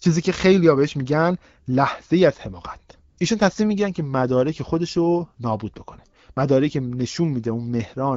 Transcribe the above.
چیزی که خیلی بهش میگن لحظه ای از حماقت ایشون تصمیم میگیرن که مدارک خودش رو نابود بکنه مدارکی که نشون میده اون مهران